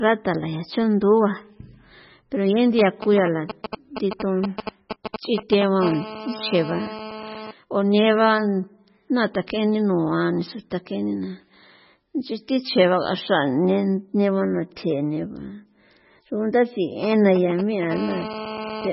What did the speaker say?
rata la chancluba pero ya nthia kuyala nditun chiteaba thinchjeba o neban jana take'eni nua take'enina inchi thinchjeba xraneba no thje'eneba rogunda sie'ena ya me ya ana